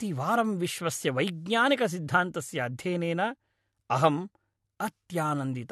प्रतिवारं विश्वस्य वैज्ञानिकसिद्धान्तस्य अध्ययनेन अहम् अत्यानन्दितः